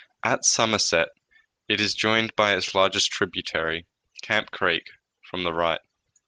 At Somerset, it is joined by its largest tributary, Camp Creek, from the right.